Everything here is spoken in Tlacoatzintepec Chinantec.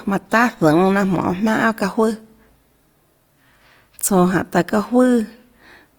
manã tahà zounê jnanà jmonê jmaùnhà guiohà çaâ juøà tsoå jánhå taã çaâ juøà